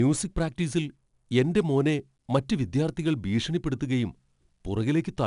music പ്രാക്ടീസിൽ എന്റെ മോനെ മറ്റ് വിദ്യാർത്ഥികൾ ഭീഷണിപ്പെടുത്തുകയും പുറകിലേക്ക്